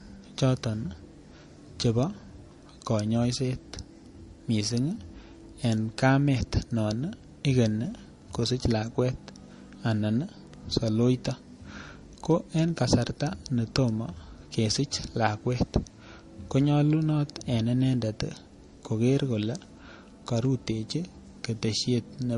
choton chebo kanyoiset mising' en kamet non ikeni kosich lakwet anan saloita ko en kasarta netomo kesich lakwet konyolunot en inendet koker kole karutechi keteshet